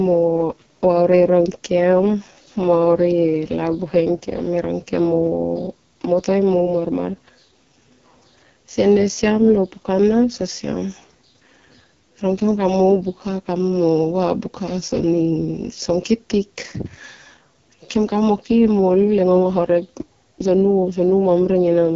mo vauri rongkem mo vauri e labuhe ngkem kemo toi mo u marmar sene siam lo pukana sa siam erongkem kamo u buka kamo va buka so ning song kitik. Kem kamo ki i mo lu anga lema horek son nu mo son nu mambring